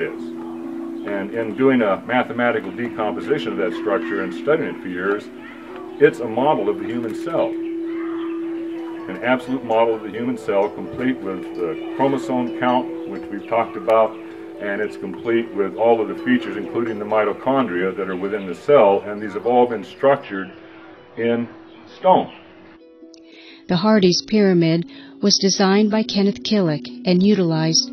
is. And in doing a mathematical decomposition of that structure and studying it for years, it's a model of the human cell. An absolute model of the human cell, complete with the chromosome count, which we've talked about, and it's complete with all of the features, including the mitochondria that are within the cell, and these have all been structured in stone. The Hardy's Pyramid was designed by Kenneth Killick and utilized